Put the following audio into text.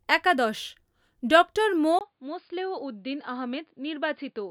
একাদশ । ডক্টর মো মোসলেহ উদ্দিন আহমেদ নির্বাচিত